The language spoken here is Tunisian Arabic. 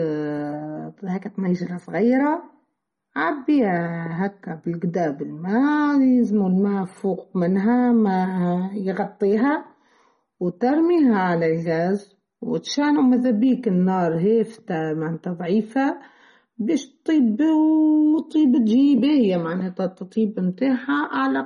هاكا ناجرة صغيرة عبيها هكا بالقداب المالي زمو المال فوق منها ما يغطيها وترميها على الجاز وتشانو ماذا بيك النار هفتة معنى تضعيفة بيشطيب وطيب جيبية معنى تطيب متاحة على